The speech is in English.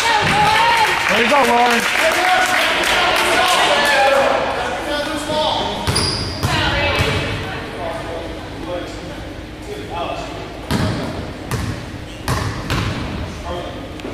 There you go, Lauren.